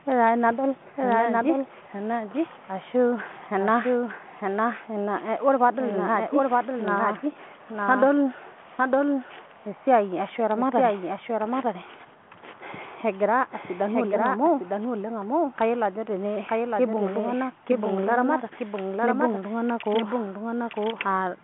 Ore taa tenadol enaaji nadol esiaai ashu irramatare egira asidanu oleng amuu ksyiolo ajo keibung' ltunganak keubung' illaramatak, neibung' ltunganak